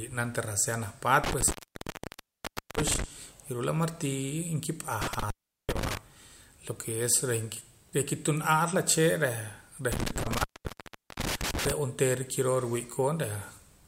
nki'nam terracear janaj paat ruu' la martillo kip'ajaa lo ke es reh nktun'aam ar la chee' reh reh reh onteera kiroo ruwii' koon reh